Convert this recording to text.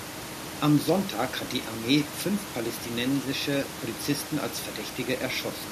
Am Sonntag hat die Armee fünf palästinensische Polizisten als Verdächtige erschossen.